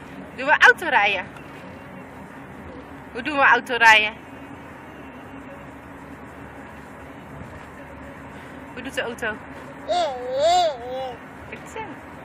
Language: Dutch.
Doen we auto rijden? Hoe doen we autorijden? Hoe doet de auto?